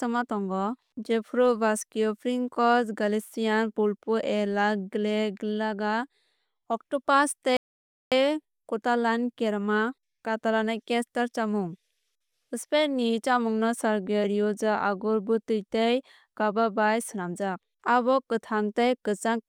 khakchangma tongo jephru basque pintxos Galician pulpo a la gallega octopus tei katalan krema katalana kastard chamung. Spain ni chamung no sangria rioja angur bwtwi tei cava bai swnamjak. Abo kwthang tei kwchang